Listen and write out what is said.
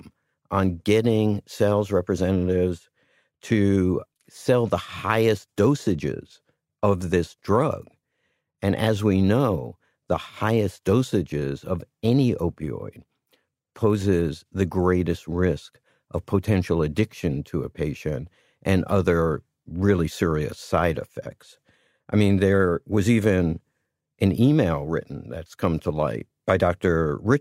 on getting sales representatives to sell the highest dosages of this drug. And as we know, the highest dosages of any opioid poses the greatest risk of potential addiction to a patient and other really serious side effects. I mean, there was even an email written that's come to light by Dr.